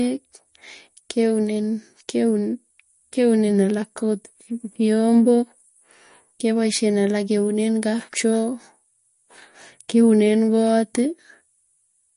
keunen keunen alak akot viombi kepaisyen alak keunen kapchoo kiunen kooti.